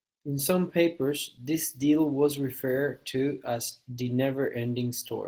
In some papers, this deal was referred to as The never ending story.